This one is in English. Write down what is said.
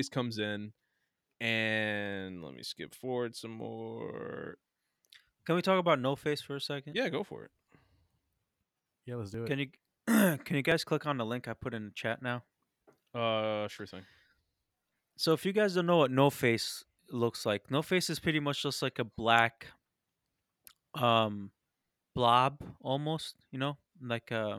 comes in, and let me skip forward some more. Can we talk about No Face for a second? Yeah, go for it. Yeah, let's do it. Can you can you guys click on the link I put in the chat now? Uh, sure thing. So if you guys don't know what No Face looks like, No Face is pretty much just like a black um blob almost, you know, like a uh,